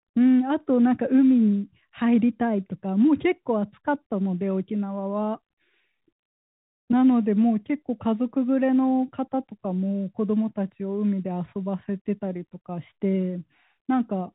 うん、あとなんか海に入りたいとか、もう結構暑かったので沖縄は。なのでもう結構家族連れの方とかも子供たちを海で遊ばせてたりとかして、なんか